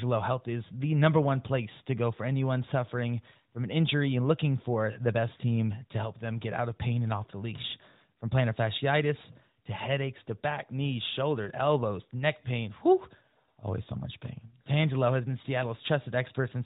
Health is the number one place to go for anyone suffering from an injury and looking for the best team to help them get out of pain and off the leash. From plantar fasciitis to headaches to back, knees, shoulder, elbows, neck pain, whew Always so much pain. Tangelo has been Seattle's trusted expert since